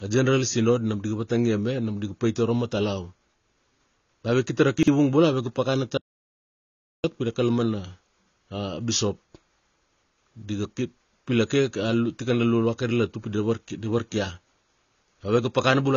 A general sinod nam diga vatangia me, nam diga paitia aro matalau. Bea ave ki tara kivung bula ave ga pakana pi ra kalamana a bishop. Di ga ki, pilak ia tikana lualua kaira latu pi dira varki- vakia. Avega pakana bula